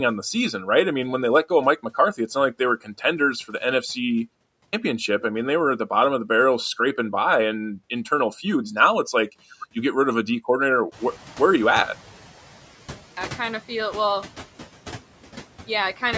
on the season, right? I mean, when they let go of Mike McCarthy, it's not like they were contenders for the NFC championship. I mean, they were at the bottom of the barrel scraping by and internal feuds. Now it's like you get rid of a D coordinator. Wh- where are you at? Yeah, it kind of feel, well, yeah, it kind